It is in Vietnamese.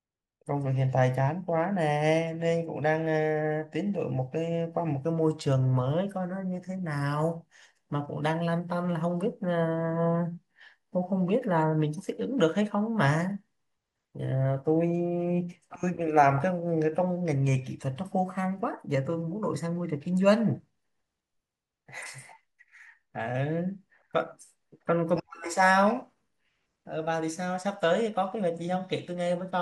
công việc hiện tại chán quá nè nên cũng đang ờ, tiến đổi một cái qua một cái môi trường mới coi nó như thế nào mà cũng đang lăn tăn là không biết ờ, cũng không biết là mình có thích ứng được hay không mà Ờ, tôi tôi làm cái, trong ngành nghề kỹ thuật nó khô khan quá giờ tôi muốn đổi sang môi trường kinh doanh à, còn còn còn bà thì sao ờ, bà thì sao sắp tới thì có cái việc gì không kể tôi nghe với